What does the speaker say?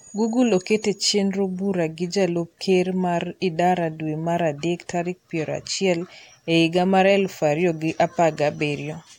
google oket e chenro bura gi jalop ker mar idara dwe mar adek tarik piero achiel l higa mar eluf ariyo gi apargi abirio